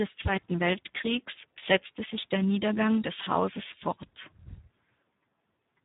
des Zweiten Weltkriegs setzte sich der Niedergang des Hauses fort.